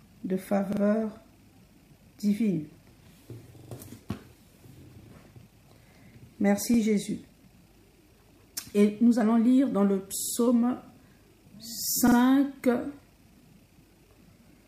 de faveur divine. Merci Jésus. Et nous allons lire dans le psaume 5,